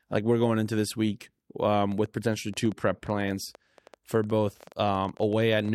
Like we're going into this week um, with potentially two prep plans for both um, away at